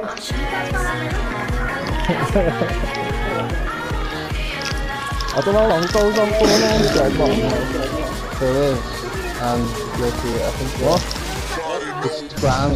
don't know how long it goes on for now. It's like And you'll see it, I think, what? It's brown